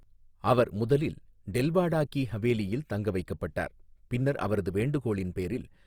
அவர் முதலில் டெல்வாடா கி ஹவேலியில் தங்கவைக்கப்பட்டார், பின்னர் அவரது வேண்டுகோளின் பேரில்